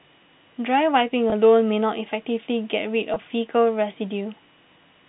dry wiping alone may not effectively get rid of faecal residue